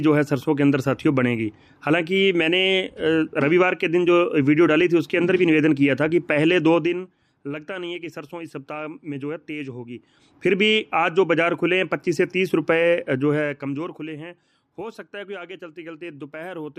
जो है सरसों के अंदर साथियों बनेगी हालांकि मैंने रविवार के दिन जो वीडियो डाली थी उसके अंदर भी निवेदन किया था कि पहले दो दिन लगता नहीं है कि सरसों इस सप्ताह में जो है तेज़ होगी फिर भी आज जो बाज़ार खुले हैं पच्चीस से तीस रुपये जो है कमज़ोर खुले हैं हो सकता है कि आगे चलते चलते दोपहर होते